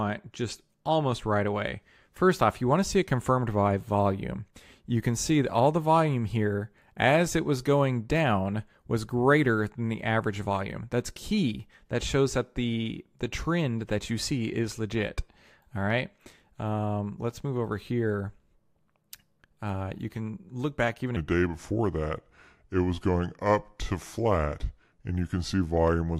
want just almost right away. First off, you want to see it confirmed by volume you can see that all the volume here, as it was going down, was greater than the average volume. That's key. That shows that the, the trend that you see is legit. All right. Um, let's move over here. Uh, you can look back even a day before that. It was going up to flat, and you can see volume was